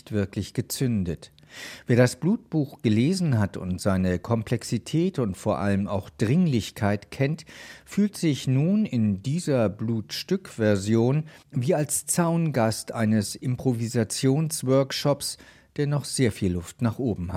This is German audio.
wirklich gezündet. Wer das Blutbuch gelesen hat und seine Komplexität und vor allem auch Dringlichkeit kennt, fühlt sich nun in dieser Blutstückversion wie als Zaungast eines Improvisationsworkshops, der noch sehr viel Luft nach oben